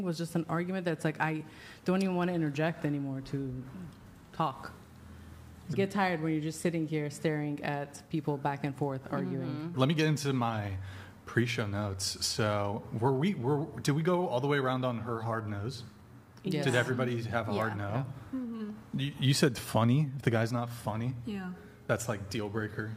was just an argument that's like i don't even want to interject anymore to talk get tired when you're just sitting here staring at people back and forth arguing. Mm -hmm. Let me get into my pre-show notes. So were we were did we go all the way around on her hard nose? Yes. Did everybody have a yeah. hard no? Yeah. Mm -hmm. you, you, said funny. If the guy's not funny, yeah, that's like deal breaker.